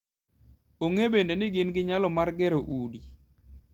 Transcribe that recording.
Ong'e bende ni gin gi nyalo mar gero udi.